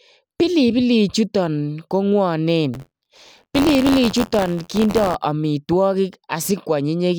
pilipilik chutak koo ngwanen pilpilik chutak kendoi amitwakik asikwonyinyitu